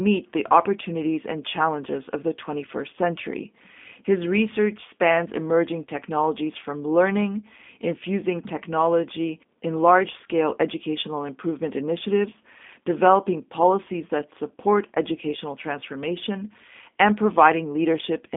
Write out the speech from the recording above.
meet the opportunities and challenges of the 21st century. His research spans emerging technologies from learning, infusing technology in large scale educational improvement initiatives, developing policies that support educational transformation, and providing leadership